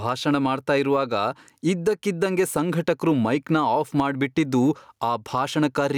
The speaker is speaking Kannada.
ಭಾಷಣ ಮಾಡ್ತಾ ಇರುವಾಗ ಇದ್ದಕ್ಕಿದ್ದಂಗೆ ಸಂಘಟಕ್ರು ಮೈಕ್ನ ಆಫ್ ಮಾಡ್ಬಿಟಿದ್ದು ಆ ಭಾಷಣಕಾರ್ರಿಗೆ